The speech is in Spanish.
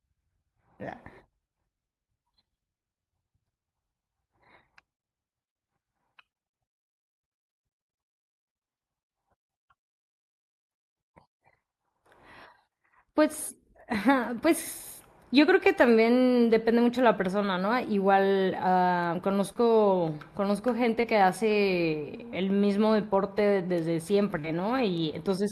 Pues, ajá, pues yo creo que también depende mucho de la persona, ¿no? Igual ah, conozco, conozco gente que hace el mismo deporte desde siempre, ¿no? Y entonces,